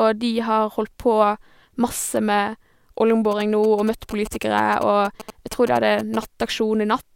Og de har holdt på masse med oljeboring nå og møtt politikere, og jeg tror de hadde nattaksjon i natt.